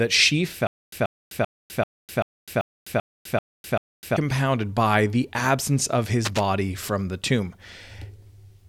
that she felt compounded by the absence of his body from the tomb.